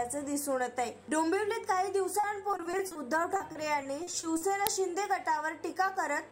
केल्याचं दिसून येत आहे डोंबिवलीत काही दिवसांपूर्वीच उद्धव ठाकरे यांनी शिवसेना शिंदे गटावर टीका करत